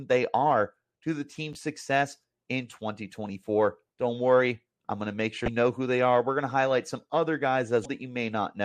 they are to the team's success in 2024. Don't worry, I'm going to make sure know who they are. We're going to highlight some other guys as that you may not